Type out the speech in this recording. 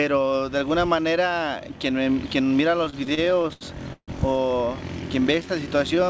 pero de alguna manera quien, quien, mira los videos o quien ve esta situación,